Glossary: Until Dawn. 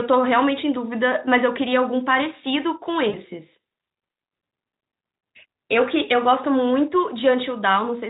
eu tô realmente em dúvida, mas eu queria algum parecido com esses. Eu que eu gosto muito de Until Dawn, não sei